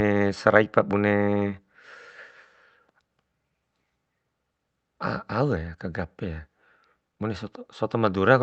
sarai pa bune, a- au ya kagape, bune soto, soto madura